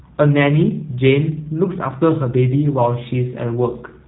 a Danny Jane looks after her baby while she is at work